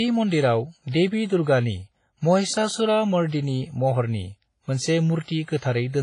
मन्दिराव देवी दुर्गानि महिषासुरमर्दिनी महरनि मोनसे मुर्ति गोथारै